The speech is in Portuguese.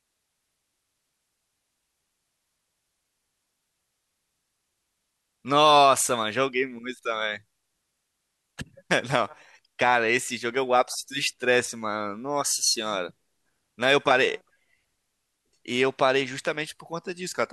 nossa, mano, joguei muito também. Não, cara, esse jogo é o ápice do estresse, mano. Nossa senhora. Não, eu parei. E eu parei justamente por conta disso, cara.